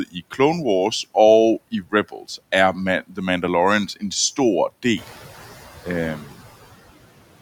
i Clone Wars og i Rebels, er man, The Mandalorians en stor del. Øhm,